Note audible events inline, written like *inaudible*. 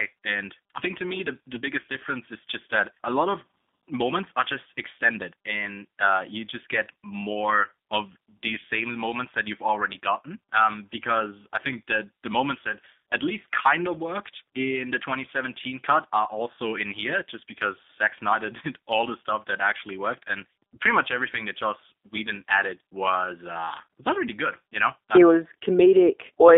And I think to me, the, the biggest difference is just that a lot of moments are just extended and uh, you just get more of these same moments that you've already gotten um, because i think that the moments that at least kind of worked in the 2017 cut are also in here, just because Zack Snyder *laughs* did all the stuff that actually worked. And pretty much everything that Joss Whedon added was uh it's not really good, you know. Uh, it was comedic, or